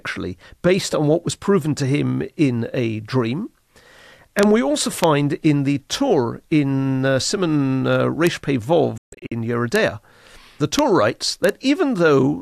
actually, based on what was proven to him in a dream. And we also find in the Tur in uh, Siman uh, Reshpe Vov in Yoreh De'ah, the Tur writes that even though